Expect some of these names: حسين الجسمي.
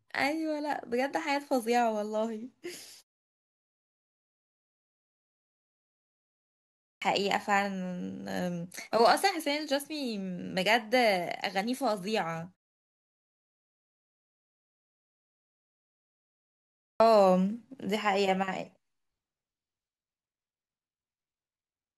ايوه لا بجد حياة فظيعة والله حقيقة فعلا أم، هو اصلا حسين الجسمي بجد اغانيه فظيعة اه دي حقيقة مع